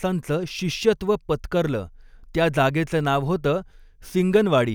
शिष्यत्व पत्करलं त्या जागेचं नाव होतं सिंगनवाडी